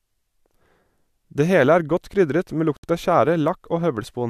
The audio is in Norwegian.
Det hele er godt krydret med lukt av tjære, lakk og høvelspon.